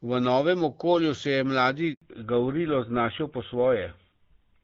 V novem okolju se je mladi Gavrilo znašel po svoje.